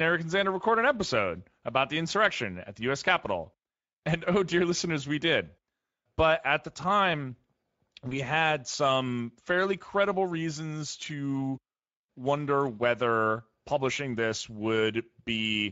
Eric and Xander record an episode about the insurrection at the US Capitol? And oh, dear listeners, we did. But at the time, we had some fairly credible reasons to wonder whether publishing this would be